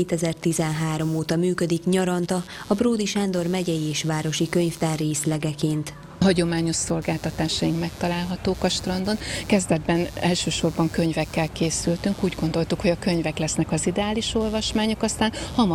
2013 óta működik nyaranta a Pródi Sándor megyei és városi könyvtár részlegeként hagyományos szolgáltatásaink megtalálhatók a strandon. Kezdetben elsősorban könyvekkel készültünk, úgy gondoltuk, hogy a könyvek lesznek az ideális olvasmányok, aztán hamar